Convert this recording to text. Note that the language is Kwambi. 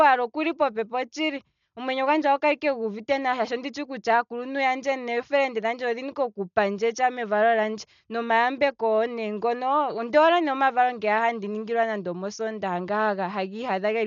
okuli popepi, otshiliomwenyo gwandje ohagu kala ike guuvite nawa shaashi onditshi kutya aakuluntu yandje neefelende dhandje odhina ike okupandje tsha mevalo lyandje, nomayambeko wo nee ngono, ondoole ne omavalonga haga ningilwa mosoondaha, nga haga ihadha geli